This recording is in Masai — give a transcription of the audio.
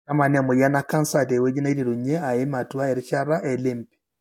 kemaana emoyian ecanser teweuji naiterunyie aim atua erishata e lymph.